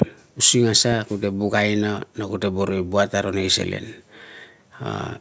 using asa, kute buk aina na kute boro i buat aro nei selen. A